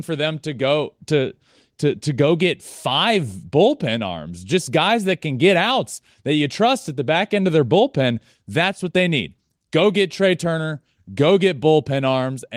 for them to go to to to go get five bullpen arms, just guys that can get outs that you trust at the back end of their bullpen. That's what they need. Go get Trea Turner, go get bullpen arms,